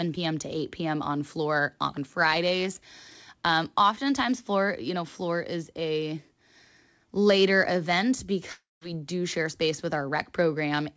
p.m. to 8 p.m. on floor on Fridays. Um, oftentimes, floor, you know, floor is a later event because we do share space with our rec program.